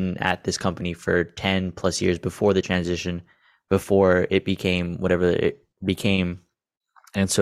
at this company for 10 plus years before the transition, before it became whatever it became. And